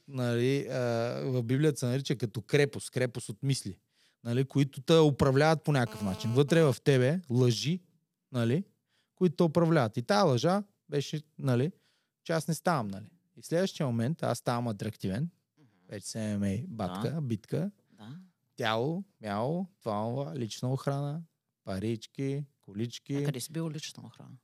нали, в Библията се нарича като крепост, крепост от мисли, нали? които те управляват по някакъв начин. Вътре в тебе лъжи, нали? които те управляват. И тая лъжа беше, нали, че аз не ставам. Нали? И в следващия момент аз ставам атрактивен. Вече се ме батка, да. битка, да. тяло, мяло, това лична охрана, парички, колички. А къде си бил лична охрана?